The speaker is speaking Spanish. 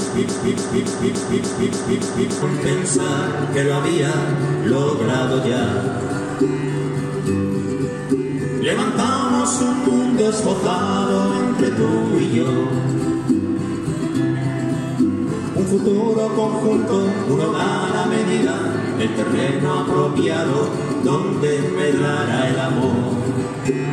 pensar que lo había logrado ya. Levantamos un mundo esbozado entre tú y yo. Un futuro conjunto, un hogar el terreno apropiado donde dará el amor.